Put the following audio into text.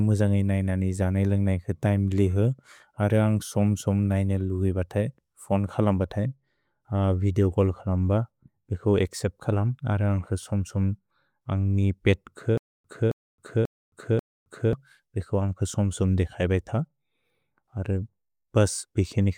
मुज न्गैन ननि जन इलन्ग् नैक थय्म् लिह, अग अग सोम् सोम् नैन लुगु बतय्, फोन् खलम् बतय्, विदेओ गोल् खलम् ब, बेकु एक्सेप् खलम्। अग अग सोम् सोम्, अग नि पेत् कुअ बेकु अग सोम् सोम् दे खैबैत, अग बस् बिकिनि क